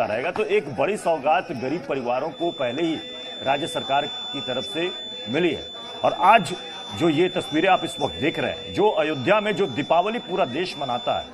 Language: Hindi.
रहेगा तो एक बड़ी सौगात गरीब परिवारों को पहले ही राज्य सरकार की तरफ से मिली है और आज जो ये तस्वीरें आप इस वक्त देख रहे हैं जो अयोध्या में जो दीपावली पूरा देश मनाता